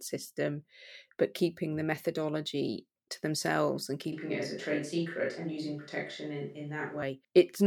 system, but keeping the methodology to themselves and keeping it as a trade secret and using protection in, in that way. It's